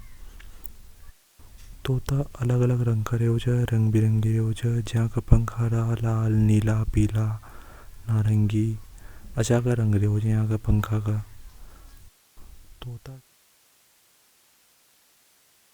तोता अलग-अलग रंग का रेवे छ, तोता रंग-बिरंगे हो जाए जहां का पंख लाल नीला पीला नारंगी आशा का रेवे छ तोता की चोंच मजबूत और घुमावदार